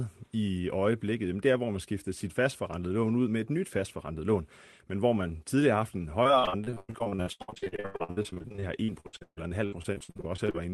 i øjeblikket, det er, hvor man skifter sit fastforrentede lån ud med et nyt fastforrentet lån. Men hvor man tidligere har haft en højere rente, og så går man altså over til en lavere rente, som er den her 1% eller en halv procent, som du også selv var inde